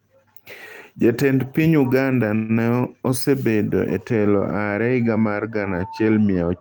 Jatend piny Uganda no osebedo e telo aare higa mar gana achiel mia ochiko